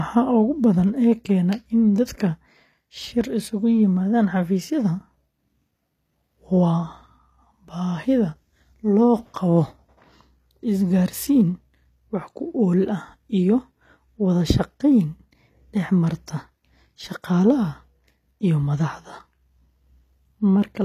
Maxaa ugu badan ee keena in dadka shir isugu yimaadaan xafiisyada waa baahida loo qabo isgaarsiin wax ku ool ah iyo wada shaqeyn dhex marta shaqaalaha iyo madaxda. Marka